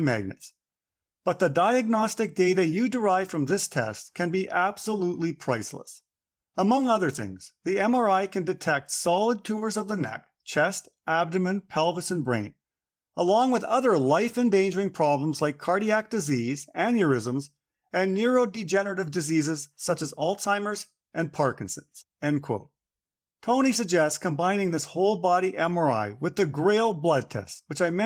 magnets. But the diagnostic data you derive from this test can be absolutely priceless. Among other things, the MRI can detect solid tumors of the neck, chest, abdomen, pelvis, and brain, along with other life endangering problems like cardiac disease, aneurysms, and neurodegenerative diseases such as Alzheimer's and Parkinson's. End quote. Tony suggests combining this whole body MRI with the Grail blood test, which I